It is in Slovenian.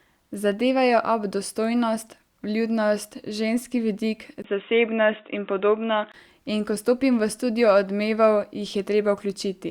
Zadevajo ob dostojnost, vljudnost, ženski vidik, zasebnost in podobno, in ko stopim v studio Odmevov, jih je treba vključiti.